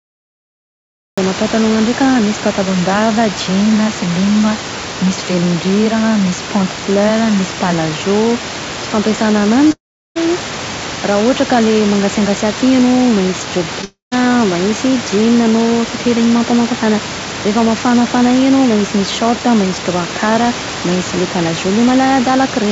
patalona ndreka misy pantalon-dava, jean, slim, misy velon-drirana misy pantefleur, misy palazzo fampiasana ananjy raha ohatra ka le mangasiangasiaka iny anao manisy jogging manisy jean anao satria, reny mampafanafana, rehefa mafanafana iny anao manisinisy short, manisy trois-quart manisy le palazo le malaladalaka reny.